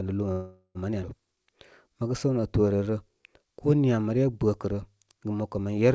bənə luma beni au rə. Mə kə səw nə’ toore rə ko niya mə bə kə rə. Mo kə̀ mən yerə